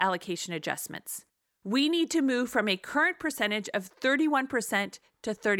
allocation adjustments. We need to move from a current percentage of 31% to